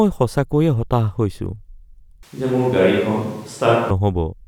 সঁচাকৈয়ে হতাশ হৈছো যে মোৰ গাড়ীখন ষ্টাৰ্ট নহ'ব (গ্ৰাহক)